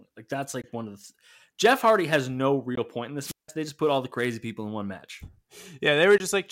Like that's like one of the Jeff Hardy has no real point in this They just put all the crazy people in one match. Yeah, they were just like